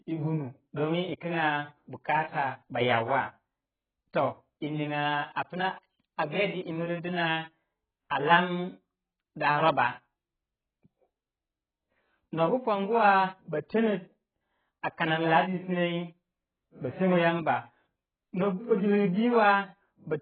A guey di yi miringi dina a lam da roba. no bu ponguwa bateno a kanang ladin pnai. ba senyo Yamba. no bu ba julongo di ba ba